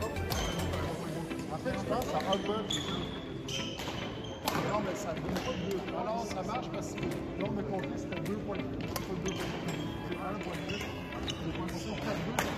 En je pense ça non, mais ça ne donne Alors, ça marche parce que de c'était 2.8. C'est Sur 4.2, ça